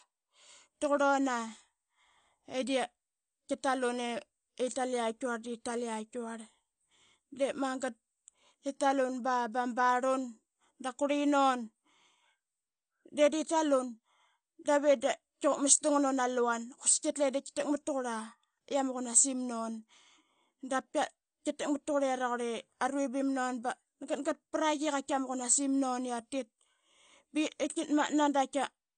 da qurluna i da qia talun i qital yait tuarl da yait turl da yait tuarl de magat da qital un ba bama barlun da qurliqi nun de da qitalun. Davi da qiqukmas tangna una ivan quasik tki tle diip qi tkamat taqurla i ama qunasim nun dap qitakmat taqurla i raquarle ara vimvim nun ba gatgat praqi i qaitki ama qunasim nun. Qi atit ba qitmatna da tkia.